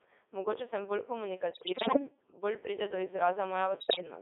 Mogoče sem bolj komunikativen, bolj pride do izraza moja osebnost.